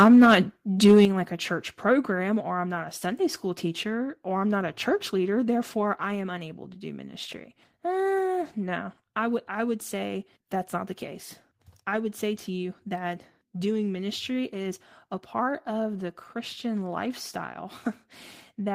I'm not doing like a church program, or I'm not a Sunday school teacher, or I'm not a church leader, therefore I am unable to do ministry. Uh, no, I would I would say that's not the case. I would say to you that doing ministry is a part of the Christian lifestyle